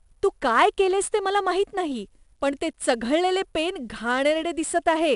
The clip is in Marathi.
तू काय केलेस ते मला माहीत नाही, पण ते चघळलेले पेन घाणेरडे दिसत आहे.